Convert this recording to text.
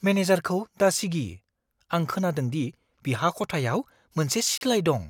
मेनेजारखौ दासिगि। आं खोनादोंदि बिहा खथायाव मोनसे सिलाइ दं।